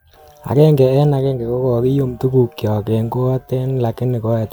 Agenge en agenge ko kokium tukukyok en koaten lakini koetench